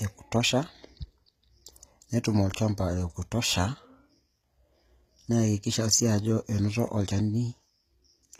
ee kutosha netum olchamba lekutosha naihakikisha sii ajo enoto olchani